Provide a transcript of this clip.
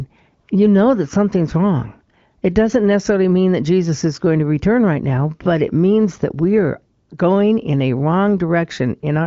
you know that something's wrong. It doesn't necessarily mean that Jesus is going to return right now, but it means that we are going in a wrong direction in our